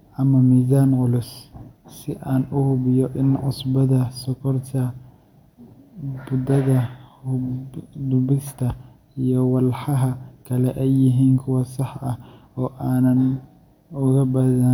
measuring cups and spoons ama miisaan culus kitchen scale, si aan u hubiyo in cusbadu, sokorta, budada dubista, iyo walxaha kale ay yihiin kuwa sax ah oo aanan uga badin